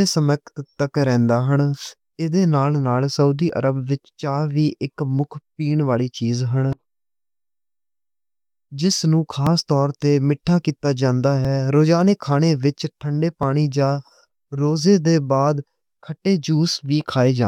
سمیں تک رہندا ہن۔ ایدے نال نال سعودی عرب وِچ چائے اک مُکھی پین والی چیز ہن۔ جس نوں خاص طور تے میٹھا کیتا جاندا ہن۔ روزانہ کھانے وِچ ٹھنڈے پانی جاں روزے دے بعد جوس وی کھائے